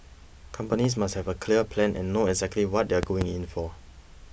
companies must have a clear plan and know exactly what they are going in for